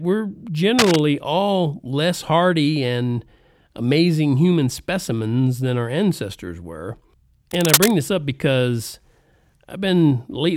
we're generally all less hardy and amazing human specimens than our ancestors were. And I bring this up because I've been lately